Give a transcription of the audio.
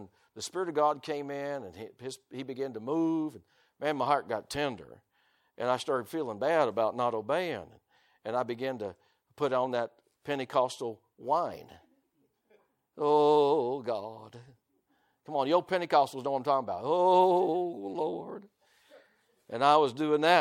the Spirit of God came in, and he, his, he began to move. And man, my heart got tender. And I started feeling bad about not obeying. And I began to put on that Pentecostal whine. Oh, God. Come on, you old Pentecostals know what I'm talking about. Oh, Lord. And I was doing that,